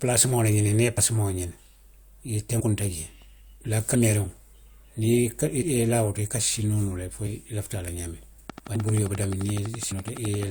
palaasimaŋo le ňiniŋ, niŋ i ye palaasimaŋo ňiniŋ, niŋ i tenkunta jee, dulaa kalimeeriŋo, niŋ i, i ye laa woto i ka siinoo noo le fo i ye, i lafitaa a la ňaamiŋ. bari buriwiyoo be daamiŋ niŋ i siinoota, niŋ i ye